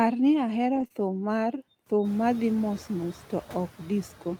Par ni ahero thum mar "thum ma dhi mos mos" to ok "disco".